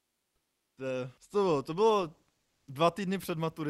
prostě, to, bylo, to bylo dva týdny před maturitou